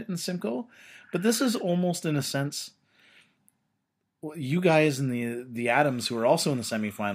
it in Simcoe, but this is almost in a sense you guys and the the Adams who are also in the semifinal